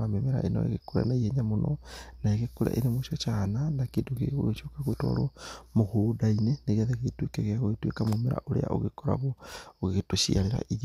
mĩmera ĩno ĩgĩkũre na ihenya mũno, na ĩgĩkũre ĩrĩ mũcacana na kĩndũ gĩgũgĩcoka gũtwarwo mũgũndai-nĩ gĩgĩkorwo gĩgĩtuĩka mũmera ũrĩa ũgĩkoragwo ũgĩtũciarĩra irio